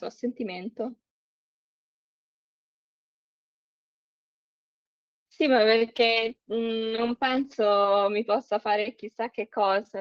a sentimento. Sì, ma perché mh, non penso mi possa fare chissà che cosa,